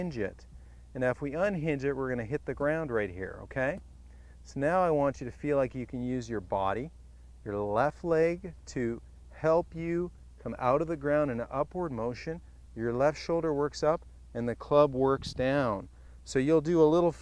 it. And if we unhinge it, we're going to hit the ground right here, okay? So now I want you to feel like you can use your body, your left leg to help you come out of the ground in an upward motion. Your left shoulder works up and the club works down. So you'll do a little